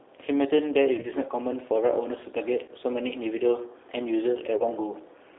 he maintained that IT is not common for rights owners to target so many individual end users at one go